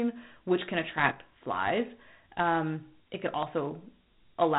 which can attract flies. Um, it could also allow